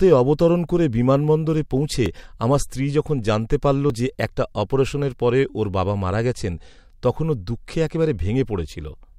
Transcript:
অবতরণ করে বিমানবন্দরে পৌঁছে আমার স্ত্রী যখন জানতে পারলো যে একটা অপারেশনের পরে ওর বাবা মারা গেছেন, তখন ও দুঃখে একেবারে ভেঙে পড়েছিল।